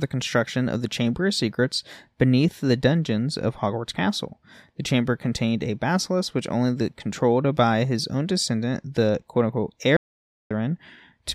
the construction of the Chamber of Secrets beneath the dungeons of Hogwarts Castle. The chamber contained a basilisk, which only the controlled by his own descendant, the quote unquote heir Slytherin, to